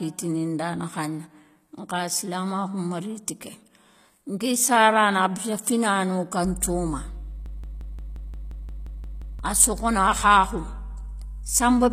kitini nda nakhaŋa, nkha silamakhou mari ti ké. Nké sarana a finana wo ka nthioma, a sokhona khakho, samba